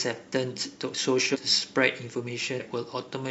have turned to social to spread information that would ultimately